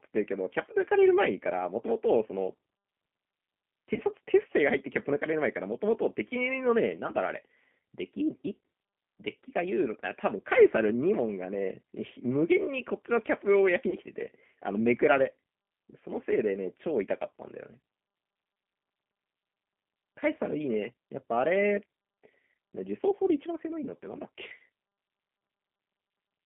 言ってるけど、キャップ抜かれる前から、もともと、その、偵察、鉄星が入ってキャップ抜かれる前から、もともと敵のね、なんだろうあれ、デッキ、い、デッキがユーロ、あ、多分カエサル2問がね、ひ無限にこっちのキャップを焼き来てて、あの、めくらで。そのせいでね、超痛かったんだよね。カエサルいいね。やっぱあれ、ね自走砲で一番性能いいのってなんだっけ